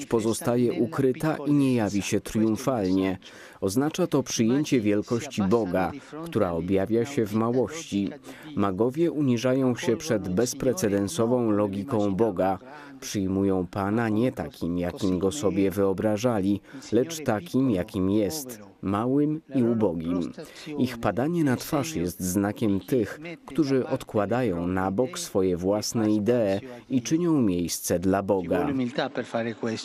pozostaje ukryta i nie jawi się triumfalnie. Oznacza to przyjęcie wielkości Boga, która objawia się w małości. Magowie uniżają się przed bezprecedensową logiką Boga. Przyjmują Pana nie takim, jakim go sobie wyobrażali, lecz takim, jakim jest małym i ubogim. Ich padanie na twarz jest znakiem tych, którzy odkładają na bok swoje własne idee i czynią miejsce dla Boga.